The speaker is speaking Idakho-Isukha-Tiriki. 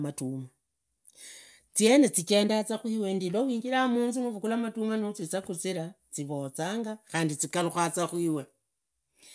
matuma, ziene zijenda khuiwe ndi, lwawinyira munzu navugulaa matumaa nazizuguzira zivozanga, khandi zigalukhuza khwiwe.